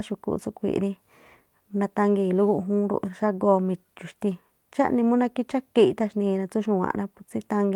xu̱kú tsúꞌkhui̱ rí natangi̱i̱nlú guꞌjúún rúꞌ rí xágoo midxuxtii̱n. Xáꞌni mú nákhí dxákii̱nꞌ ítha̱xni̱i tsú xu̱wáánꞌ rá, phú tsítanga̱a̱la